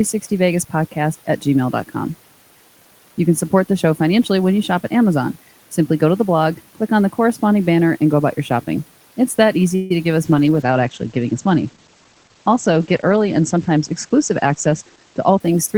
360vegaspodcast at gmail.com. You can support the show financially when you shop at Amazon. Simply go to the blog, click on the corresponding banner, and go about your shopping. It's that easy to give us money without actually giving us money. Also, get early and sometimes exclusive access to all things